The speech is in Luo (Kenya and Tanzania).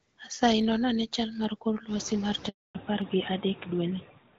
Asayi non ane chal mar kor lwasi mar apar gi adek dwe ni